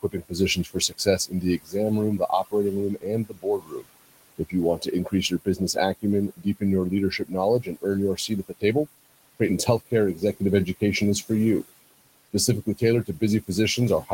equipping physicians for success in the exam room, the operating room, and the boardroom. If you want to increase your business acumen, deepen your leadership knowledge, and earn your seat at the table, Creighton's healthcare executive education is for you. Specifically tailored to busy physicians, our hybrid